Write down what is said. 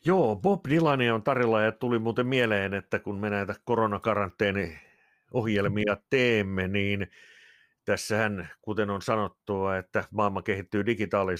Joo, Bob Dylan on tarjolla ja tuli muuten mieleen, että kun me näitä koronakaranteeni ohjelmia teemme, niin tässähän, kuten on sanottua, että maailma kehittyy digitaalisesti